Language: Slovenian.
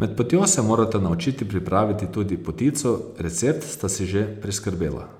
Med potjo se morata naučiti pripraviti tudi potico, recept sta si že priskrbela.